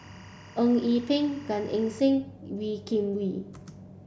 Eng Yee Peng Gan Eng Seng Wee Kim Wee